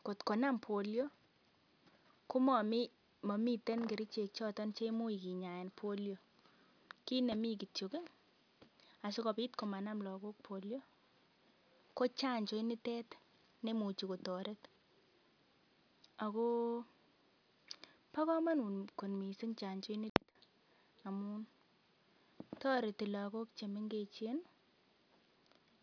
kotkonam polio komamiten kerichek choton cheimuch kinyaen polio kit nemi kityo asikobit komanam lagok polio ko chanjo initet emuchi kotoret ago bo komonut kot mising chanjo inito amun toreti lagok chemengechen